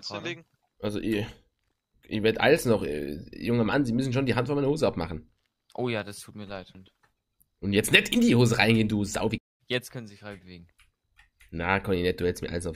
gerade. hinlegen. Also ich, ich werde alles noch, äh, junger Mann, Sie müssen schon die Hand von meiner Hose abmachen. Oh ja, das tut mir leid. Und, und jetzt nicht in die Hose reingehen, du Sau. Jetzt können Sie frei halt bewegen. Na, kann ich nicht, du hältst mir alles auf